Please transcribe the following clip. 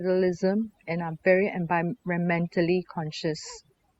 capitalism and are very environmentally conscious